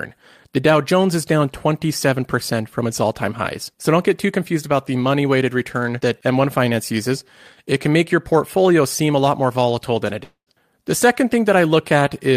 The Dow Jones is down 27% from its all time highs. So don't get too confused about the money weighted return that M1 Finance uses. It can make your portfolio seem a lot more volatile than it The second thing that I look at is